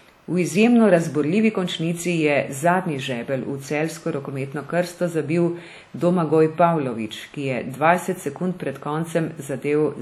V izjemno razburljivi končnici je zadnji žebelj v celjsko rokometno krsto zabil Domagoj Pavlović, ki je dvajset sekund pred koncem zadel